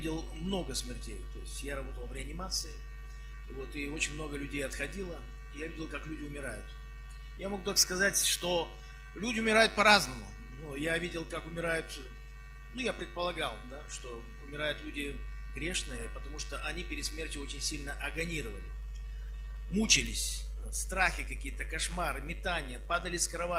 видел много смертей, то есть я работал в реанимации, вот, и очень много людей отходило, и я видел, как люди умирают. Я могу так сказать, что люди умирают по-разному. Ну, я видел, как умирают, ну, я предполагал, да, что умирают люди грешные, потому что они перед смертью очень сильно агонировали, мучились, страхи какие-то, кошмары, метания, падали с кровати,